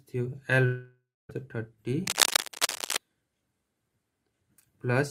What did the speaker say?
थी एल तो thirty plus